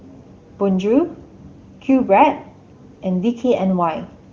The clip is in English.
Bonjour QBread and D K N Y